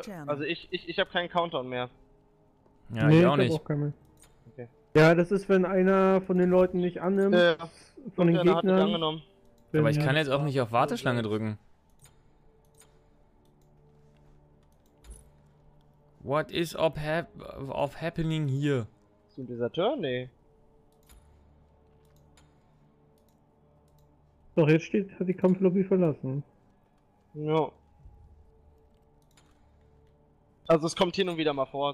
also ich, ich, ich habe keinen Countdown mehr. Ja, nee, ich auch ich nicht. Auch okay. Ja, das ist, wenn einer von den Leuten nicht annimmt, äh, von den Gegnern. Aber ich kann jetzt auch nicht auf Warteschlange drücken. What is up hap of happening here? Ist ein Deserteur? Nee. Doch, jetzt steht, hat die Kampflobby verlassen. Ja. Also es kommt hin und wieder mal vor,